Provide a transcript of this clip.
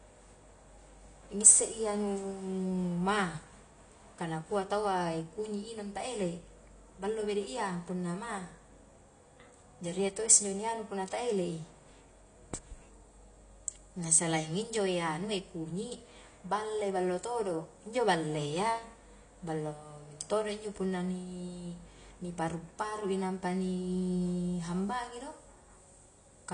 nissei anu maag, kanakua tau a kunyi' inung ta'ele, ballo bede iya punna maag, jari iya to isse ni anu punna ta'ele i, na selain injo e anu e kunyi' balle ballo todo injo balle a ballo mintodo injo punna ni-ni paru'- paru' nampa ni hambangi do,